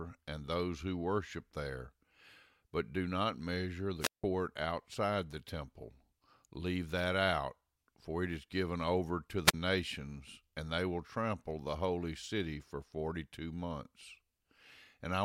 and those who worship there, but do not measure the court outside the temple. Leave that out, for it is given over to the nations, and they will trample the holy city for forty two months. And I